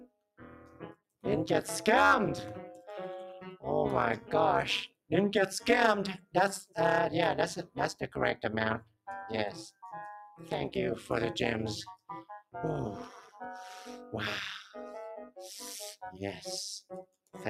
Didn't get scammed. Oh my gosh. Didn't get scammed. That's, uh, yeah, that's, that's the correct amount. Yes. Thank you for the gems. Ooh. Wow. Yes.